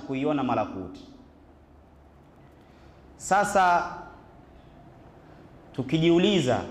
kuiona malakuti. Sasa tukijiuliza